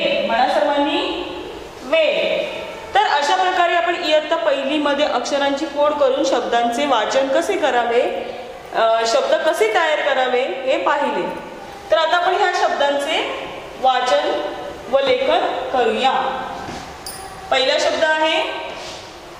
म्हणा सर्वांनी वे तर अशा प्रकारे आपण इयत्ता मध्ये अक्षरांची कोड करून शब्दांचे वाचन कसे करावे शब्द कसे तयार करावे हे पाहिले तर आता आपण ह्या शब्दांचे वाचन व लेखन करूया पहिला शब्द आहे